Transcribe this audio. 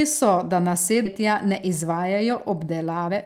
so, da na sedežu podjetja ne izvajajo obdelave